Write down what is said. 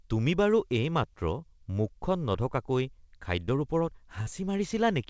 তুমি বাৰু এইমাত্ৰ মুখখন নঢকাকৈ খাদ্যৰ ওপৰত হাঁচি মাৰিছিলা